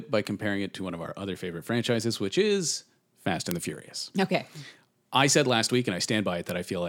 it by comparing it to one of our other favorite franchises, which is Fast and the Furious. Okay. I said last week, and I stand by it, that I feel